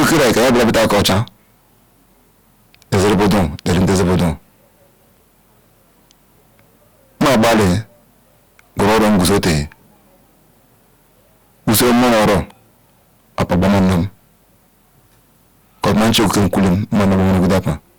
creral ka iwa betal aker wari chen meziri bodu nue li ndazibodo nmagbal guru orom guzental wosiri omumaram oro akpan mbamanam because maru manu ogbamanam kpal